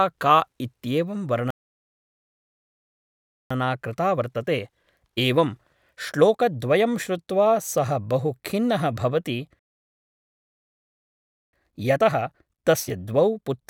का इत्येवं वर्णना कृता वर्तते एवं श्लोकद्वयं श्रुत्वा सः बहुखिन्नः भवति यतः तस्य द्वौ पुत्रौ